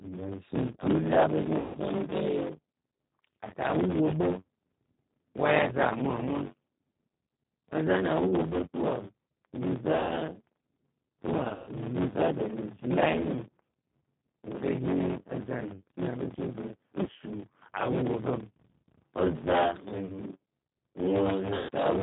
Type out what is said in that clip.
mi bei shni omi dida ɓei zhni gnamige ata wu wo ɓo wayaza amwa mwam. Oza nna wuwo ɓo towa wuza ge wo zhilai nu wuto zhni ozanu nna ɓei jewo ɓe nsu awuwo ɓom oza nata